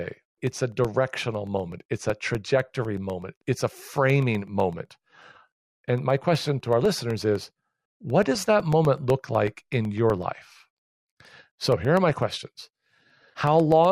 day it's a directional moment, it's a trajectory moment, it's a framing moment. And my question to our listeners is what does that moment look like in your life? So here are my questions How long